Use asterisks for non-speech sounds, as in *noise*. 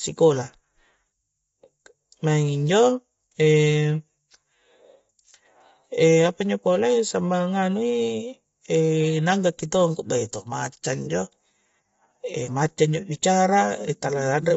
sikola maing injo *hesitation* apanjo pole smang nganui *hesitation* na anggaki taua angkua beih tu macca injo *hesitation* macca injo *hesitation* macca injo akbicara *hesitation* tala anremo